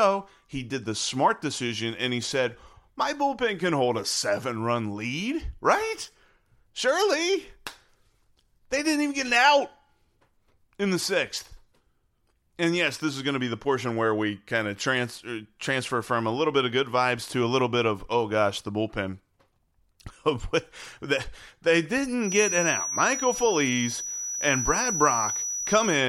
So he did the smart decision and he said, My bullpen can hold a seven run lead, right? Surely. They didn't even get an out in the sixth. And yes, this is going to be the portion where we kind of trans- uh, transfer from a little bit of good vibes to a little bit of, oh gosh, the bullpen. they didn't get an out. Michael Feliz and Brad Brach come in,